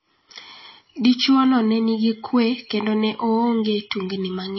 Dichuono nenigi kwe kendo neoonge tungni